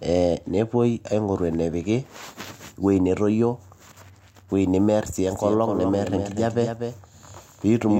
ee nepuoi aingoru enepiki, ewueji natoyio ,ewueji nemear sii enkolong ,nemear enkijape ,nitumoki